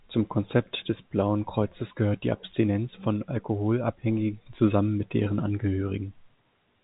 Zum Konzept des Blauen Kreuzes gehört die Abstinenz von Alkoholabhängigen zusammen mit deren Angehörigen.